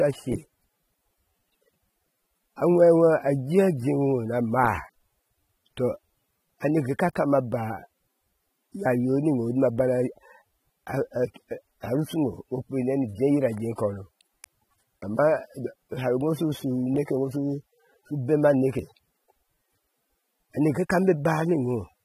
sha she aŋwee eŋo aje jea jea eŋo na maa tɔ aneke ka kama ba yayo ni ŋo ha bama a rushu ŋo iŋo kpenine nu de jea ikɔɔ no? Amma hɛ ŋo shu shu enek ŋo su bema aneke a neke kama ba ni iŋo